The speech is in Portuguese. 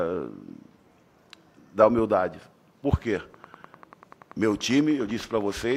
da humildade. Por quê? Meu time, eu disse para vocês,